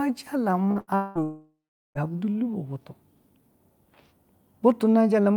jala ma atwa lubi butu na jala